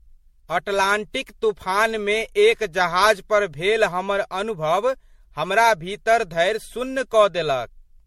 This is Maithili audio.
अटलांटिक तूफानमे एक जहाज पर भेल हमर अनुभव हमरा भीतर धरि सुन्न कऽ देलक!